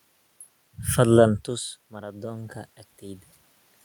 fadlan tus maratoonka agteyda